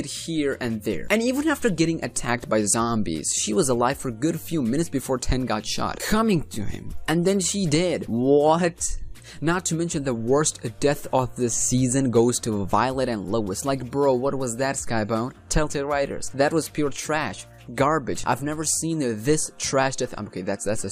here and there. And even after getting attacked by zombies, she was alive for a good few minutes before Tenn got shot, coming to him. And then she did. What? Not to mention the worst death of the season goes to Violet and Louis. Like bro, what was that Skybound? Telltale Writers. That was pure trash garbage. I've never seen this trash death. Okay, that's that's a